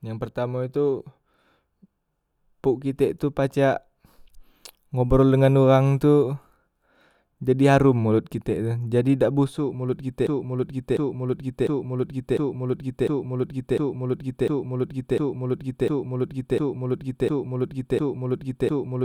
yang pertamo tu puk kitek pacak ngobrol dengan uwang tu jadi harom mulut kitek tu, jadi dak busuk mulut kitek